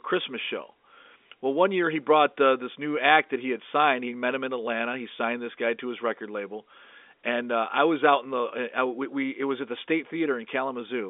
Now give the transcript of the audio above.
Christmas show. Well, one year he brought uh, this new act that he had signed. He met him in Atlanta. He signed this guy to his record label, and uh, I was out in the uh, we, we, it was at the State Theater in Kalamazoo,